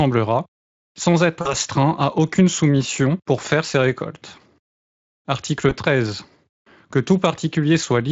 semblera, sans être astreint à aucune soumission pour faire ses récoltes. Article 13 que tout particulier soit